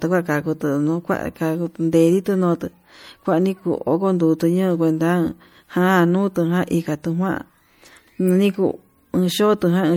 ndakakutu nokuaka nondenitu no'oto, kuaniko odon nduteña kuenta ha nutuján ikatuu kuan niko ochotojan